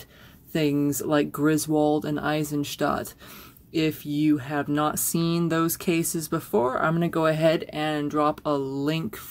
things like Griswold and Eisenstadt. If you have not seen those cases before, I'm going to go ahead and drop a link